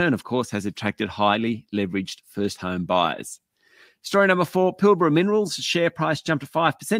turn, of course, has attracted highly leveraged first home buyers. Story number four Pilbara Minerals share price jumped to 5%